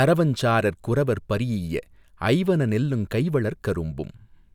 நறவஞ் சாரற் குறவர் பரீஇய ஐவன நெல்லுங் கைவளர் கரும்பும்